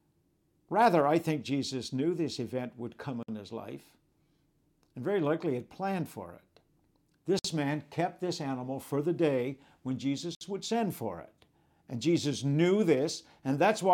Rather, I think Jesus knew this event would come in his life and very likely had planned for it. This man kept this animal for the day when Jesus would send for it. And Jesus knew this, and that's